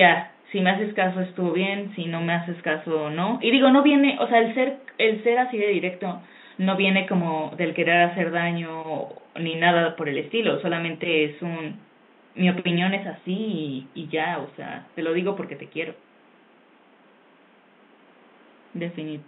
ya, si me haces caso estuvo bien, si no me haces caso no. Y digo, no viene, o sea, el ser, el ser así de directo no viene como del querer hacer daño ni nada por el estilo, solamente es un, mi opinión es así y, y ya, o sea, te lo digo porque te quiero, definitivo.